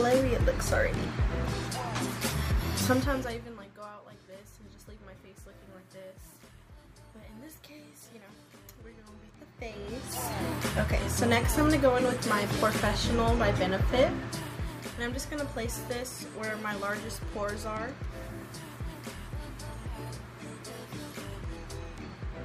glowy it looks already. Sometimes I even like go out like this and just leave my face looking like this. But in this case, you know, we're gonna beat the face. Okay, so next I'm gonna go in with my POREfessional by Benefit. And I'm just gonna place this where my largest pores are.